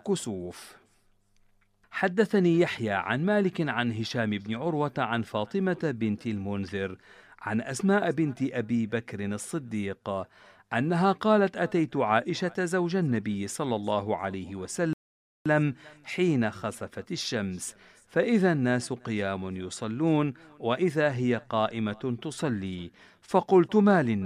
الكسوف حدثني يحيى عن مالك عن هشام بن عروة عن فاطمة بنت المنذر عن أسماء بنت أبي بكر الصديق أنها قالت أتيت عائشة زوج النبي صلى الله عليه وسلم حين خسفت الشمس فإذا الناس قيام يصلون وإذا هي قائمة تصلي فقلت ما